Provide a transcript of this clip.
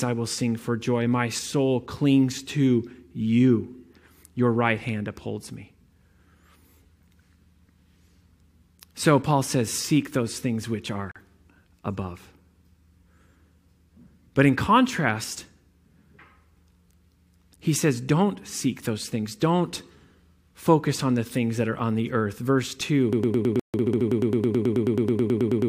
I will sing for joy. My soul clings to you, your right hand upholds me. So Paul says, Seek those things which are above. But in contrast, he says, don't seek those things. Don't focus on the things that are on the earth. Verse 2